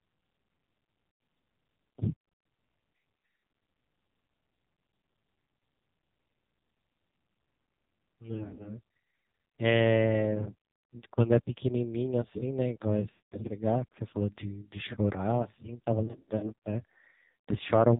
Aham. É, quando é pequenininho assim, né? Igual esse chegar, que você falou de, de chorar assim, tava lembrando até. Eles choram